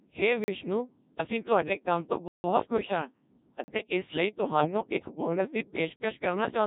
ਹੇ ਵਿਸ਼ਨੂੰ, ਅਸੀਂ ਤੁਹਾਡੇ ਕੰਮ ਤੋਂ ਬਹੁਤ ਖੁਸ਼ ਹਾਂ ਅਤੇ ਇਸ ਲਈ ਤੁਹਾਨੂੰ ਇੱਕ ਬੋਨਸ ਦੀ ਪੇਸ਼ਕਸ਼ ਕਰਨਾ